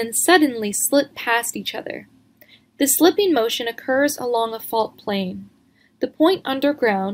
then suddenly slip past each other. The slipping motion occurs along a fault plane. The point underground